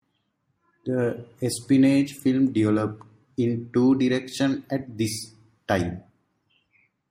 The espionage film developed in two directions at this time.